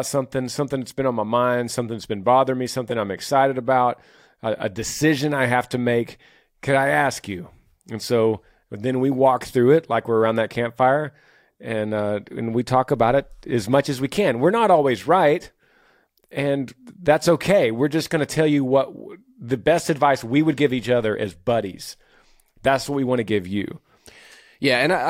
something, something that's been on my mind, something that's been bothering me, something I'm excited about, a, a decision I have to make? Could I ask you? And so then we walk through it like we're around that campfire and, uh, and we talk about it as much as we can. We're not always right, and that's okay. We're just going to tell you what the best advice we would give each other as buddies. That's what we want to give you. Yeah, and I,